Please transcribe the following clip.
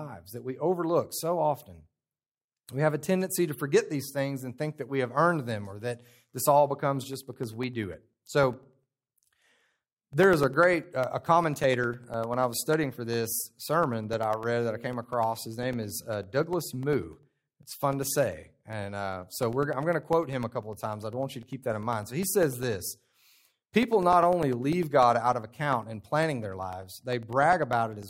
lives that we overlook so often. We have a tendency to forget these things and think that we have earned them or that this all becomes just because we do it. So there is a great uh, a commentator uh, when I was studying for this sermon that I read that I came across. His name is uh, Douglas Moo. It's fun to say, and uh, so I'm going to quote him a couple of times. I want you to keep that in mind. So he says this. People not only leave God out of account in planning their lives, they brag about it as